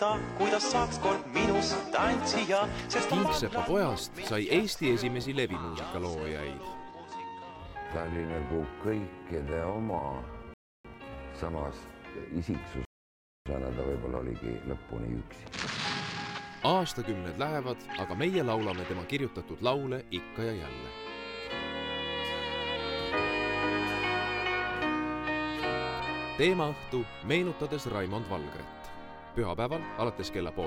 kuidas saaks kord minust tantsija, sest Kingsepa pojast sai Eesti esimesi levimuusika loojaid. ta oli nagu kõikide oma, samas isiksusena ta võib-olla oligi lõpuni üksi. aastakümned lähevad, aga meie laulame tema kirjutatud laule ikka ja jälle teemaõhtu meenutades Raimond Valgret pühapäeval alates kella poole